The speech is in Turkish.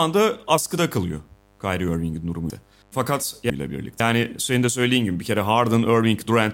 anda askıda kalıyor. Kyrie Irving'in durumuyla birlikte. Fakat yani senin de söylediğin gibi bir kere Harden, Irving, Durant